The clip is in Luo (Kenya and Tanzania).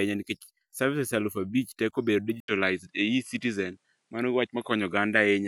ahinya nikech services aluf abich tee kobedo digitalized e ecitizen, mano wach makonyo oganda ahinya.